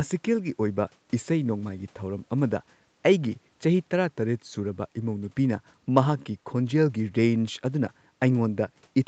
ꯀ꯭ꯂꯥꯁꯤꯀꯦꯜꯒꯤ ꯑꯣꯏꯕ ꯏꯁꯩ-ꯅꯣꯡꯃꯥꯏꯒꯤ ꯊꯧꯔꯝ ꯑꯃꯗ ꯑꯩꯒꯤ ꯆꯍꯤ ꯱꯷ ꯁꯨꯔꯕ ꯏꯃꯧꯅꯨꯄꯤꯅ ꯃꯍꯥꯛꯀꯤ ꯈꯣꯟꯖꯦꯜꯒꯤ ꯔꯦꯟꯖ ꯑꯗꯨꯅ ꯑꯩꯉꯣꯟꯗ